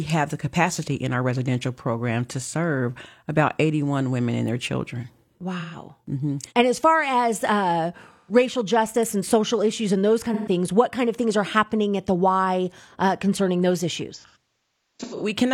have the capacity in our residential program to serve about 81 women and their children. Wow. Mm-hmm. And as far as uh, racial justice and social issues and those kind things, what kind of things are happening at the Y uh, concerning those issues? So we cannot